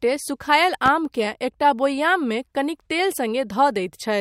सुखायल आमकेँ एकटा बोयाम मे, कनिक तेल सङ्गे, धऽ दैत छथि।